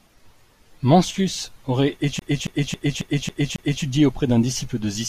Mencius aurait étudié auprès d'un disciple de Zi